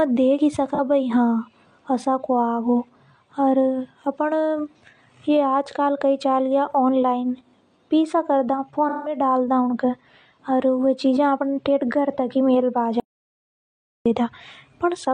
घर पर ही सामान आ पर